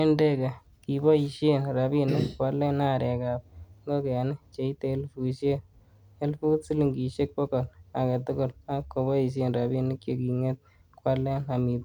En Ndege, kiboishien rabinik koalen arek ab ingogeni cheite elifut silingisiek bogol agetugul, ak koboishen rabinik che kinget koalen